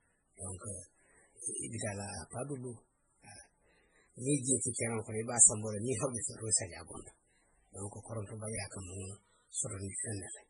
Donku. i i bi taa la a paa de luu haa. niŋ i ye jio ke keeraŋo kono i be a sanboo la niŋ i hawujata doroŋ i se a je a bonta. Donku korontobaliyaa ka moo sotondi feŋ ne la,